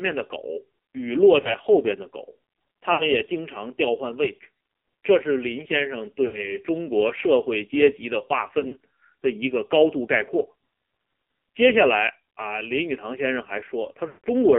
面的狗与落后边的狗，他也经常调换位置。这是林先生对中国社会阶级的划分的一个高度概括。接下来。”啊，林语堂先生还说：“他中国